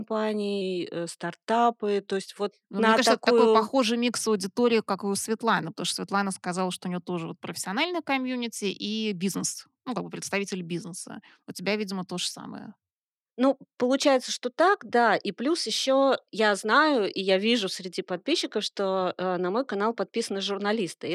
компаний, э, стартапы, то есть вот ну, на мне кажется, такую... такой похожий микс аудитории, как и у Светланы, потому что Светлана сказала, что у нее тоже вот профессиональная комьюнити и бизнес, ну, как бы представитель бизнеса. У тебя, видимо, то же самое. Ну, получается, что так, да. И плюс еще я знаю и я вижу среди подписчиков, что э, на мой канал подписаны журналисты. И